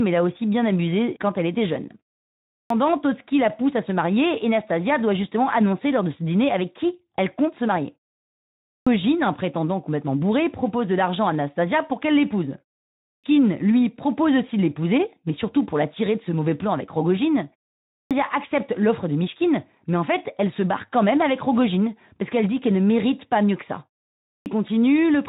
mais l'a aussi bien abusée quand elle était jeune. attendant, Totski la pousse à se marier et Nastasia doit justement annoncer lors de ce dîner avec qui elle compte se marier. Rogojin, un prétendant complètement bourré, propose de l'argent à Nastasia pour qu'elle l'épouse. Mishkin lui propose aussi de l'épouser, mais surtout pour la tirer de ce mauvais plan avec Rogojin. Nastasia accepte l'offre de Mishkin, mais en fait, elle se barre quand même avec Rogojin, parce qu'elle dit qu'elle ne mérite pas mieux que ça. continue, le